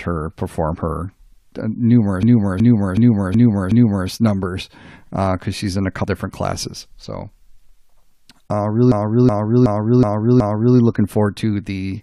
her perform her uh, numerous numbers because uh, she's in a couple different classes. So, uh, really looking forward to the